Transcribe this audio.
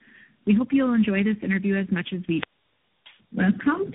We hope you'll enjoy this interview as much as Welcome to